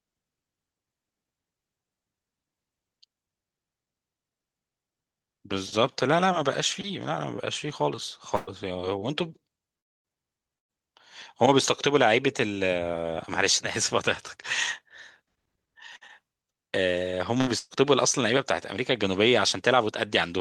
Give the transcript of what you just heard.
بالظبط لا لا ما بقاش فيه لا لا، ما بقاش فيه خالص خالص يعني هو انتوا هما بيستقطبوا لعيبة ال معلش أنا آسف قطعتك آه، هم بيستقطبوا اصلا اللعيبه بتاعت امريكا الجنوبيه عشان تلعب وتأدي عندهم